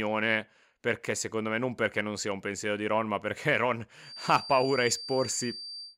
Hermione, perché secondo me non perché non sia un pensiero di Ron, ma perché Ron ha paura a esporsi